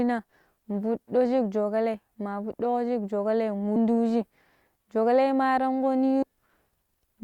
vutto shik joƙalai ma vutto shik joƙalai yu mun ti wuji, joƙalai nma nanƙo niyeni